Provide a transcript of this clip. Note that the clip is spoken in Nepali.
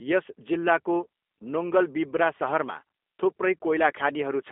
यस जिल्लाको नोङ्गलबिब्रा सहरमा थुप्रै कोइला खानीहरू